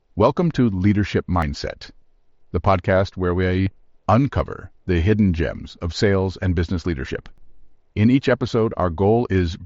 Welcome to Leadership Mindset, the podcast where we uncover the hidden gems of sales and business leadership. In each episode, our goal is